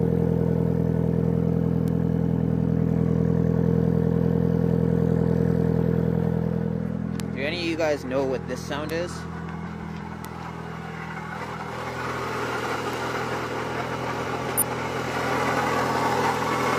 any of you guys know what this sound is?